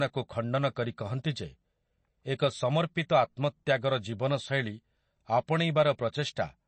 ତୁଳନାକୁ ଖଣ୍ଡନ କରି କହନ୍ତି ଯେ ଏକ ସମର୍ପିତ ଆତ୍ମତ୍ୟାଗର ଜୀବନଶୈଳୀ ଆପଣେଇବାର ପ୍ରଚେଷ୍ଟା